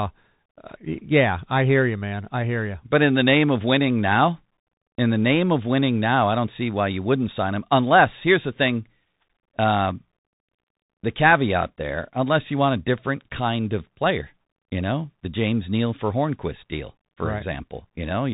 uh, yeah, I hear you, man. I hear you. But in the name of winning now, in the name of winning now, I don't see why you wouldn't sign him. Unless, here's the thing uh, the caveat there, unless you want a different kind of player, you know, the James Neal for Hornqvist deal, for right. example. You know,